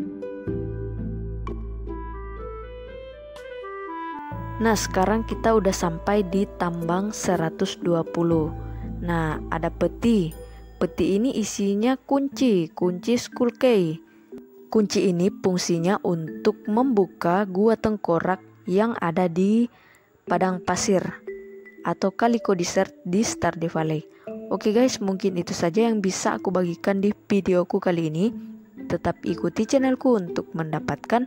Nah, sekarang kita udah sampai di tambang 120. Nah, ada peti. Peti ini isinya kunci, kunci school key. Kunci ini fungsinya untuk membuka gua tengkorak yang ada di padang pasir atau kaliko desert di Stardew Valley. Oke guys, mungkin itu saja yang bisa aku bagikan di videoku kali ini. Tetap ikuti channelku untuk mendapatkan